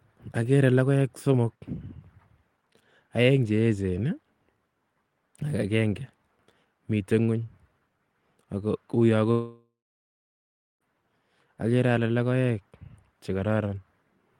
Akere logoek somok, aeng che eechen ii, ak akenge, mitei nguny ako uyo akere ale logoek che kororon.